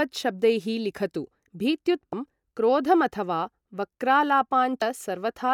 शब्दैः लिखतु, भीत्युत्पादनं, क्रोधमथवा वक्रालापान् च सर्वथा